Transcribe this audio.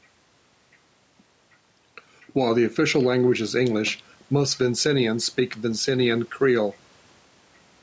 While the official language is English most Vincentians speak Vincentian Creole.